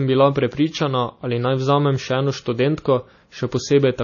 bila prepričana, ali naj vzamem še eno študentko, še posebej